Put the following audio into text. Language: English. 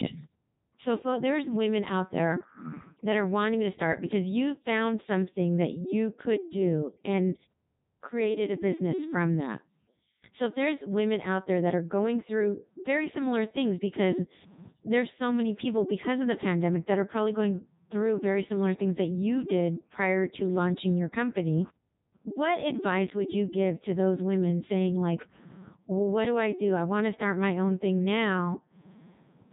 So there's women out there that are wanting to start because you found something that you could do and created a business mm-hmm. from that. So if there's women out there that are going through very similar things because there's so many people because of the pandemic that are probably going through very similar things that you did prior to launching your company. What advice would you give to those women saying, like, well, what do I do? I want to start my own thing now.